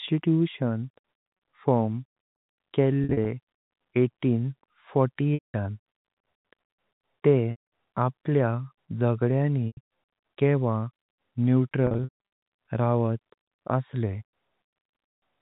संविधान फॉर्म केलले अठराशे अठचाळीस। ते आपल्या झगड्यानी किवा न्यूट्रल राहतात असले।